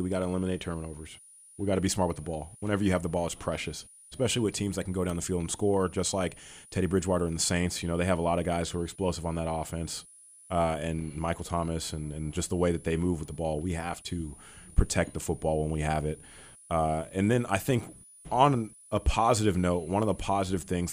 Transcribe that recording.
We got to eliminate turnovers. We got to be smart with the ball. Whenever you have the ball, it's precious especially with teams that can go down the field and score, just like Teddy Bridgewater and the Saints. You know, they have a lot of guys who are explosive on that offense uh, and Michael Thomas and, and just the way that they move with the ball. We have to protect the football when we have it. Uh, and then I think on a positive note, one of the positive things